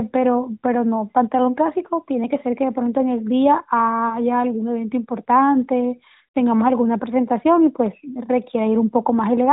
pero, pero no, pantalón clásico tiene que ser que de pronto en el día haya algún evento importante, tengamos alguna presentación y pues requiera ir un poco más